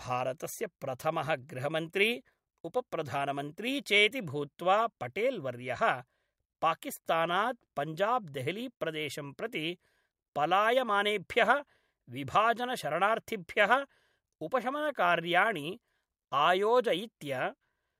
भारतस्य प्रथमः गृहमन्त्री, उपप्रधानमन्त्री चेति भूत्वा पटेल् वर्यः, पाकिस्तानात् पञ्जाब्देहलीप्रदेशं प्रति पलायमानेभ्यः विभाजनशरणार्थिभ्यः उपशमनकार्याणि आयोजयित्य,